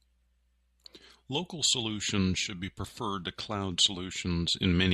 Local solutions should be preferred to cloud solutions in many